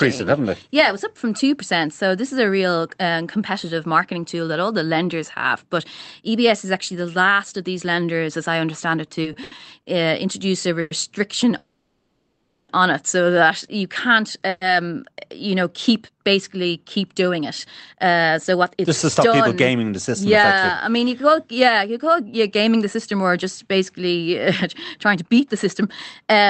increased it, haven't they? Yeah, it was up from two percent. So this is a real um, competitive marketing tool that all the lenders have. But EBS is actually the last of these lenders, as I understand it, to uh, introduce a restriction on it, so that you can't, um, you know, keep basically keep doing it. Uh, so what it's just to stop done, people gaming the system. Yeah, I mean, you go, yeah you call yeah, gaming the system or just basically uh, trying to beat the system. Uh,